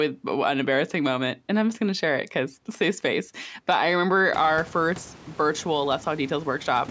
probably an embarrassing moment, and I'm just gonna share it because safe space. But I remember our first virtual Let's Talk Details workshop.